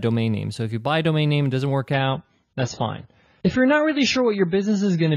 domain name. So if you buy a domain name and it doesn't work out, that's fine. If you're not really sure what your business is going to